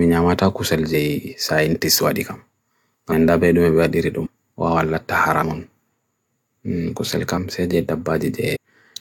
binyamata kusel jai sain tiswadikam, kamianda bedume bwadiridum, wawalata haramun, kusel kamsa jai dabbadi jai